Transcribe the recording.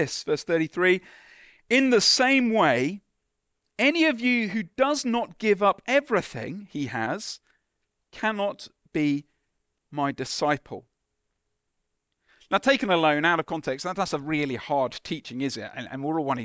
this, verse 33 In the same way, any of you who does not give up everything he has cannot be my disciple. Now, taken alone out of context, that, that's a really hard teaching, is it? And, and we're all wondering